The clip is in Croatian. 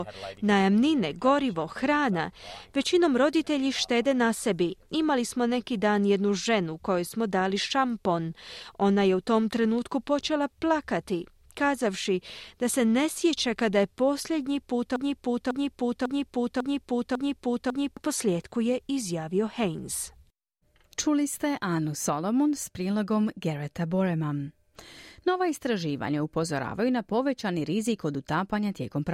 Najamnine, gorivo, hrana. Većinom roditelji štede na sebi. Imali smo neki dan jednu ženu kojoj smo dali šampon. Ona je u tom trenutku počela plakati kazavši da se ne sjeća kada je posljednji puta posljedku je izjavio Haynes. Čuli ste Anu Solomon s prilogom Gereta Boreman. Nova istraživanja upozoravaju na povećani rizik od utapanja tijekom